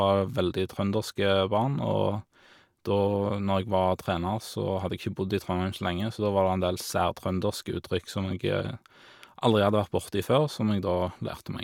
var veldig trønderske barn, og da, når jeg var trener, så hadde jeg ikke bodd i Trondheim så lenge, så da var der en der særtrønderske uttrykk som jeg aldri hadde vært borti før, som jeg da lærte meg.